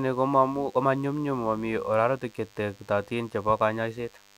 konyumnyum, momi ororutik cheterektotin chebo konyoiset.